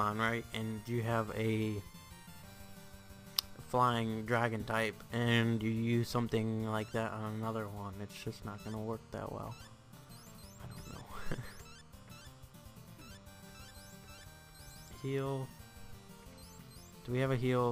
right? And you have a flying dragon type and you use something like that on another one it's just not gonna work that well I don't know heal do we have a heal